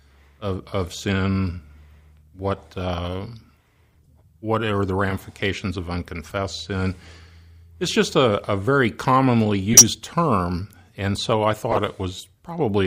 of, of sin, what, uh, what are the ramifications of unconfessed sin. It's just a, a very commonly used term, and so I thought it was probably